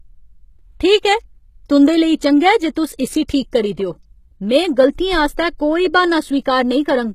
ठीक ऐ, तुं'दे लेई चंगा ऐ जे तुस इस्सी ठीक करी देओ। में गलतियें आस्तै कोई ब्हान्ना स्वीकार नेईं करङ।